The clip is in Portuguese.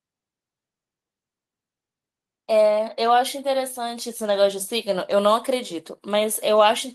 É, eu acho interessante esse negócio de signo, eu não acredito, mas eu acho